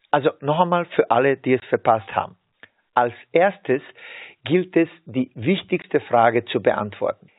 Also noch einmal für alle, die es verpasst haben. Als erstes gilt es, die wichtigste Frage zu beantworten.